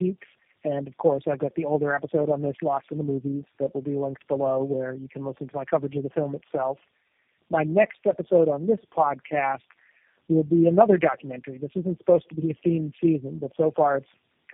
Peaks. And of course, I've got the older episode on this, Lost in the Movies, that will be linked below where you can listen to my coverage of the film itself. My next episode on this podcast will be another documentary. This isn't supposed to be a themed season, but so far it's